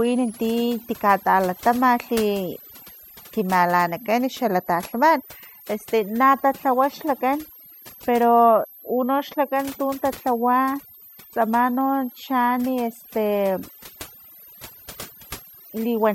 ti- ti katalatamalhi ki malanakan xalak talhman este na tatlawa xlakan pero unox lakan tuno tatlawa tsama no chaani liwan